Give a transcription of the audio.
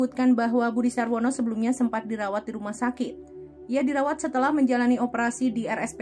menyebutkan bahwa Budi Sarwono sebelumnya sempat dirawat di rumah sakit. Ia dirawat setelah menjalani operasi di RSPAD